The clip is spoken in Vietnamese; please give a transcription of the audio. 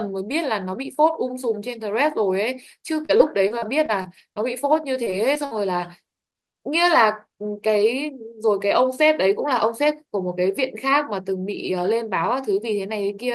tuần mới biết là nó bị phốt um sùm trên Threads rồi ấy chứ cái lúc đấy mà biết là nó bị phốt như thế ấy, xong rồi là nghĩa là ừ, cái rồi cái ông sếp đấy cũng là ông sếp của một cái viện khác mà từng bị ờ, lên báo các thứ vì thế này thế kia